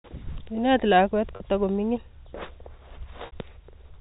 Ineet lakwet kotukomining